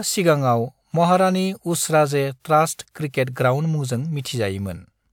सिगाङाव Maharani Usharaje trust cricket ground मुंजों मिन्थिजायोमोन।